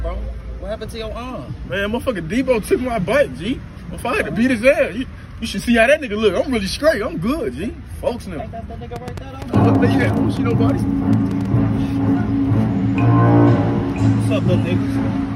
bro. What happened to your arm? Man, motherfucker Debo took my bike, G. If I had to beat his ass, you, you should see how that nigga look. I'm really straight. I'm good, G. Folks now. Think that's that nigga right there, though? What the hell? Don't see nobody. What's up, little niggas?